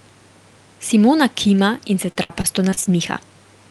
Simon kima in se trapasto nasmiha.